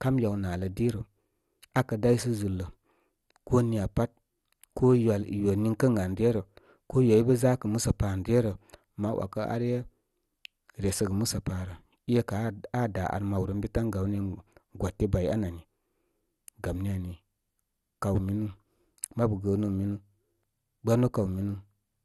kam yaw nalə di rə akə daysə zulə. Ko niya pat ko ywal yo niŋkə an ani ryə rə, ko yo ibə zakə musə pa an ryə rə, ma ‘wakə are resəgə musə pa rə. Ékə aa, aa dá ar mawrə ən bi tan gawni gwati bay an ani. Gamni ani, kaw minu, mabu gəənu minu, gbanu kaw minu,